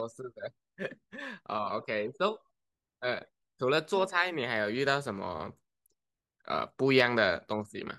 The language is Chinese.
拾的。哦，OK，so，呃，除了做菜，你还有遇到什么呃不一样的东西吗？